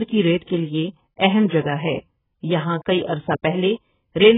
کی ریت کیلئے اہم جگہ ہے یہاں کئی عرصہ پہلے ریلوے